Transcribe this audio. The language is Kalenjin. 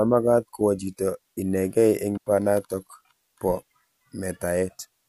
mamakat kowa chito inegei eng' pananatok bo metaet.